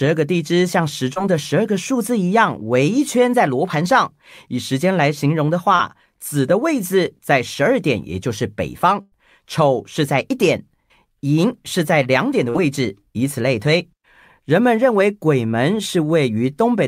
二个地支像时钟的十二个数字一样围一圈在罗盘上，以时间来形容的话，子的位置在十二点，也就是北方；丑是在一点，寅是在两点的位置，以此类推。人们认为鬼门是位于东北